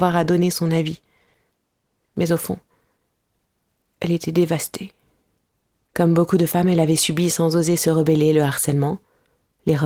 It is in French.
avoir à donner son avis. Mais au fond, elle était dévastée. Comme beaucoup de femmes, elle avait subi sans oser se rebeller le harcèlement, les